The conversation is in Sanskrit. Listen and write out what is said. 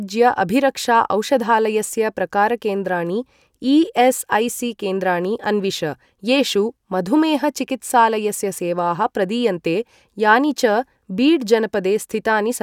राज्य अभिरक्षा औषधालयस्य प्रकारकेन्द्राणि ई.एस्.ऐ.सी.केन्द्राणि अन्विष येषु मधुमेह चिकित्सालयस्य सेवाः प्रदीयन्ते यानि च बीड जनपदे स्थितानि